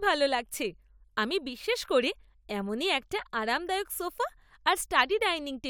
ভালো লাগছে! আমি বিশেষ করে এমনই একটা আরামদায়ক সোফা আর স্টাডি ডাইনিং